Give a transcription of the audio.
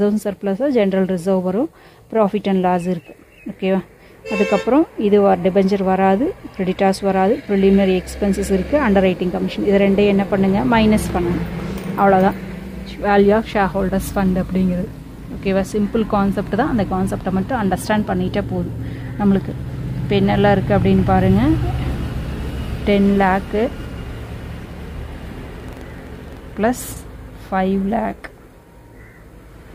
reserve சர்ப்ளஸோ general reserve வரும் profit and loss இருக்குது ஓகேவா அதுக்கப்புறம் இது டிபெஞ்சர் வராது கிரெடிட்டாஸ் வராது ப்ரிலிமினரி எக்ஸ்பென்சஸ் இருக்குது அண்டர் ரைட்டிங் கமிஷன் இது ரெண்டையும் என்ன பண்ணுங்கள் மைனஸ் பண்ணுங்கள் அவ்வளோதான் value of share holders fund அப்படிங்கிறது ஓகேவா சிம்பிள் கான்செப்ட் தான் அந்த கான்செப்டை மட்டும் அண்டர்ஸ்டாண்ட் பண்ணிட்டே போதும் நம்மளுக்கு இப்போ என்னெல்லாம் இருக்குது அப்படின்னு பாருங்கள் ten lakh plus five lakh